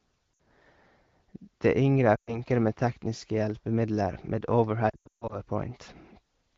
De yngre er flinkere med tekniske hjelpemidler, med overhead og powerpoint.